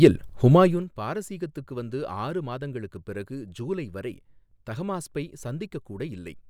ஹுமாயூன் பாரசீகத்துக்கு வந்து ஆறு மாதங்களுக்குப் பிறகு, ஜூலை வரை தஹமாஸ்பை சந்திக்கக் கூட இல்லை.